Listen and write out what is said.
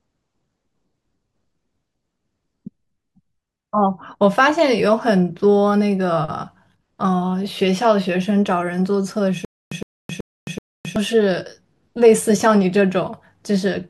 哦，我发现有很多那个，呃，学校的学生找人做测试，是类似像你这种，就是